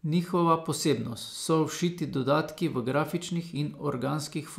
Njihova posebnost so všiti dodatki v grafičnih in organskih